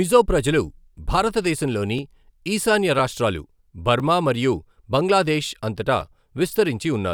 మిజో ప్రజలు భారతదేశంలోని ఈశాన్య రాష్ట్రాలు, బర్మా, మరియు బంగ్లాదేశ్ అంతటా విస్తరించి ఉన్నారు.